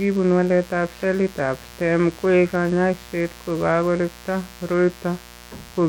kibun waletab selitab Stem koek kanyoiset ko kakorekto koroito ko